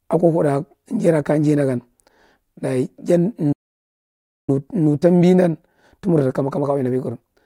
akwa huda njaira kaya njairanda gan. Dayi jan nūnu tambi nda gan. Dayi jan mu tambi nda to mardi kama kama nu nabikur.